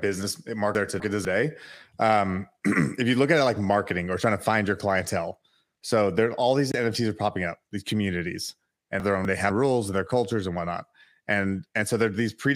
business market is there today? Um, if you look at it like marketing or trying to find your clientele, so there all these NFTs are popping up, these communities, and they have their own rules and their cultures and whatnot, and and so they're these